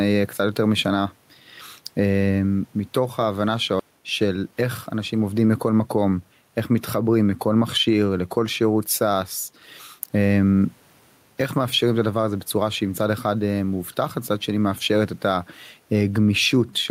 לפני קצת יותר משנה מתוך ההבנה שהעולם של איך אנשים עובדים מכל מקום איך מתחברים מכל מכשיר לכל שירות סאס. איך מאפשרים את הדבר הזה בצורה שהיא מצד אחד אה, מאובטחת, מצד שני מאפשרת את הגמישות